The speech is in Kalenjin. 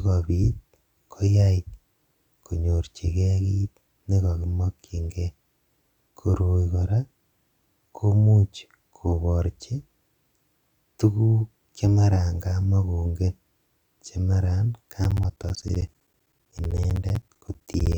sikobit koyai konyorchikee kiit nekokimokying'e, koroi kora komuuch koborchi tukuk chemaran kamakong'en chemaran kamotosire inendet kotieng'e